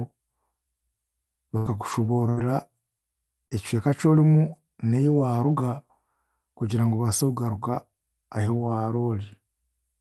bakakushoboororera ekicweka kyorimu n'ehi waaruga kugira ngu obaase kugaruka ahi waaroori.